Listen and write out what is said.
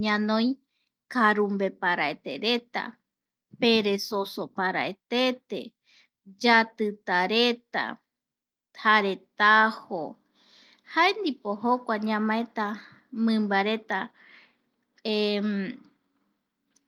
ñanoi karumbe paraetereta, peresosoparaetete, yatitareta, jare tajo jae ndipo jokua ñamaeta mimbareta